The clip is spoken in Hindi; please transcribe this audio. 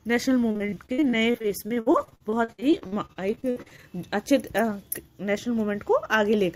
नेशनल मूवमेंट के नए फेस में वो बहुत ही एक अच्छे नेशनल मूवमेंट को आगे लेकर